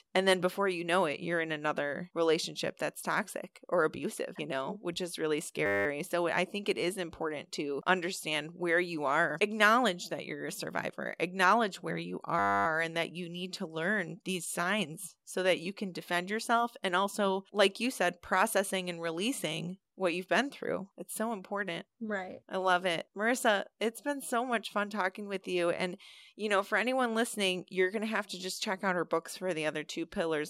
And then before you know it, you're in another relationship that's toxic or abusive, you know, which is really scary. So I think it is important to understand where you are, acknowledge that you're a survivor, acknowledge where you are, and that you need to learn these signs so that you can defend yourself and also, like you said, processing and releasing what you've been through. It's so important. Right. I love it. Marissa, it's been so much fun talking with you. And, you know, for anyone listening, you're going to have to just check out her books for the other two pillars